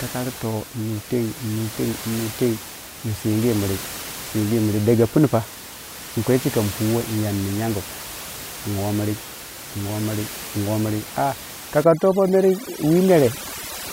kakarto nunteng nnunteng nnunteng nsigimiri nsigimiri daga pinnu pa nkwechika npuwei nyarnu yangu nwoo mirri nwoo mirri nwoomiri a'a kakar topo mere wii nere